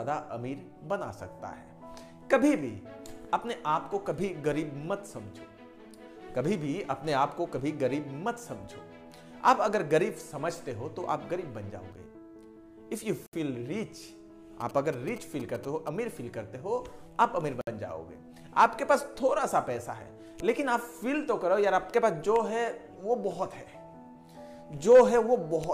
ज़्यादा अमीर बना सकता है कभी भी अपने आप को कभी गरीब मत समझो कभी भी अपने आप को कभी गरीब मत समझो आप अगर गरीब समझते हो तो आप गरीब बन जाओगे इफ़ यू फील रिच आप अगर रिच फील करते हो अमीर फील करते हो आप अमीर बन जाओगे आपके पास थोड़ा सा पैसा है लेकिन आप फील तो करो यार आपके पास जो है वो बहुत है जो है वो बहुत